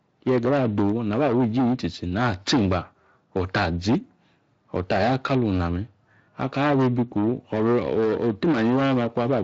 ki yegra adowu naba wi ijinyi tsitsi atso engba otazi otaya kung iname̱ aka bibu kofu otimanyi waa me̱ kung